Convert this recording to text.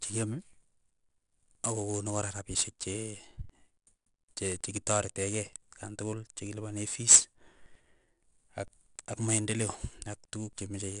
chekiame, akokonu kora rapishek che chekitarete kei, yantokol chekilipane fis, ak ak maendeleo ak tuku chemeche